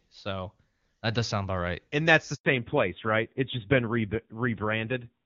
So that does sound about right. And that's the same place, right? It's just been re- rebranded.